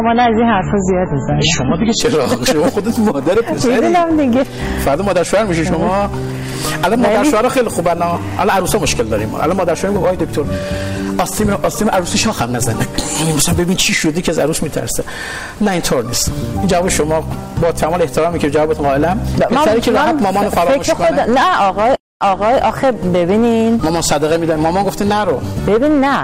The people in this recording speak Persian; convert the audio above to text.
مامان از این حرفا زیاد میزنه شما دیگه چرا شما خودت مادر پسری میدونم دیگه فردا مادر شوهر میشه شما آره. الان مادر شوهرها خیلی خوبن الان عروسا مشکل داریم الان مادر شوهر میگه آی دکتر آستین آستین عروسی شاخم نزنه یعنی مثلا ببین چی شده که از عروس میترسه نه اینطور نیست این جواب شما با تمام احترامی که جوابتون قائلم پسری که راحت مامانو فراموش کنه نه آقای آقای آخه ببینین مامان صدقه میدن مامان گفته رو ببین نه